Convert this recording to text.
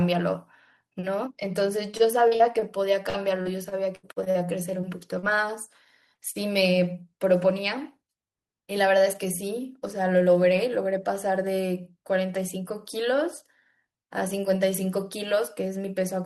cámbialo, ¿no? Entonces yo sabía que podía cambiarlo, yo sabía que podía crecer un poquito más, si me proponía. Y la verdad es que sí, o sea, lo logré, logré pasar de 45 kilos a 55 kilos, que es mi peso